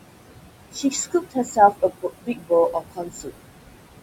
she scooped herself a bowl big bowl of Corn Soup